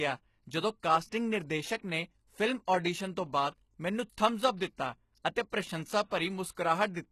ਜਦੋਂ ਕਾਸਟਿੰਗ ਨਿਰਦੇਸ਼ਕ ਨੇ ਫ਼ਿਲਮ ਆਡੀਸ਼ਨ ਤੋਂ ਬਾਅਦ ਮੈਨੂੰ ਥੰਬਸ ਅੱਪ ਦਿੱਤਾ ਅਤੇ ਪ੍ਰਸ਼ੰਸਾ ਭਰੀ ਮੁਸਕਰਾਹਟ